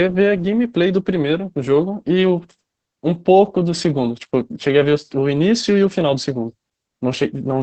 a ver a gameplay do primeiro jogo e o- um pouco do segundo. Tipo, cheguei a ver o, o início e o final do segundo. Não, che, não